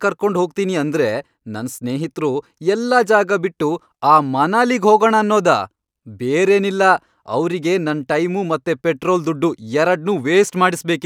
ಕರ್ಕೊಂಡ್ ಹೋಗ್ತೀನಿ ಅಂದ್ರೆ ನನ್ ಸ್ನೇಹಿತ್ರು ಎಲ್ಲಾ ಜಾಗ ಬಿಟ್ಟು ಆ ಮನಾಲಿಗ್ ಹೋಗಣ ಅನ್ನೋದಾ? ಬೇರೇನಿಲ್ಲ, ಅವ್ರಿಗೆ ನನ್ ಟೈಮು ಮತ್ತೆ ಪೆಟ್ರೋಲ್ ದುಡ್ಡು ಎರಡ್ನೂ ವೇಸ್ಟ್ ಮಾಡಿಸ್ಬೇಕಿತ್ತು